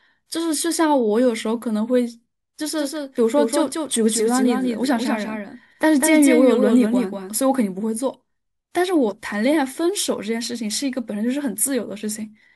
就是就像我有时候可能会，就是比如说，就举个极端例子，我想杀人，但是鉴于我有伦理观，所以我肯定不会做。但是我谈恋爱分手这件事情是一个本身就是很自由的事情，